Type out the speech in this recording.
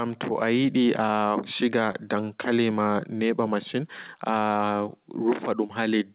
To'a yidi aasiga dankalima neɓa masin aa rufadum ha leddi